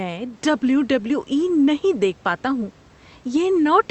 میں W W E نہیں دیکھ پاتا ہوں۔ یہ نوٹنکی